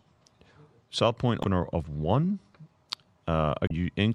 South Point opener of one uh, you, in